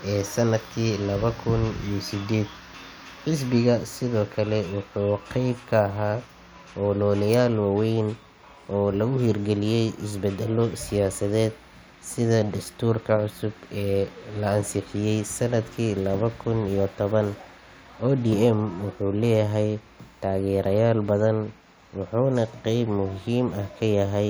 ee sanadkii laba kun iyo sideed. Xisbiga sidoo kale wuxuu qayb ka ahaa ololeyaal waaweyn oo lagu hirgeliyay isbeddello siyaasadeed sida dastuurka cusub ee la ansixiyay sanadkii laba kun iyo toban. ODM wuxuu leeyahay taageerayaal badan, wuxuuna qayb muhiim ah ka yahay